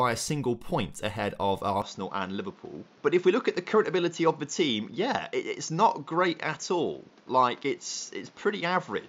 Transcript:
by a single point ahead of Arsenal and Liverpool. But if we look at the current ability of the team, yeah, it's not great at all. Like, it's, it's pretty average.